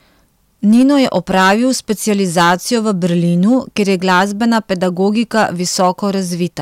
Nino je opravil specializacijo v Berlinu, kjer je glasbena pedagogika visoko razvita.